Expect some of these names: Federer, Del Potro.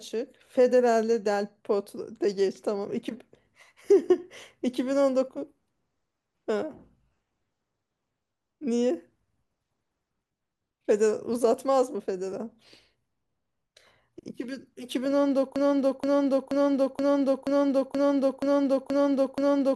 açık. Federer'le Del Potro de geç tamam. İki- 2019 ha, niye? Federer uzatmaz mı Federer? iki bin iki bin on dokuz